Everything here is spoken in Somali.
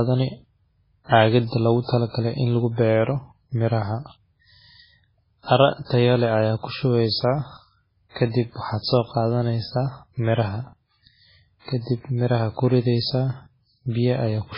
qaadany agadda lagu talo galay in lagu beero miraha. caraa tayale ayaa ku shubeysaa, kadib waxad soo qadanaysa miraha. Kadib miraha ku ridaysa biya ayaa ku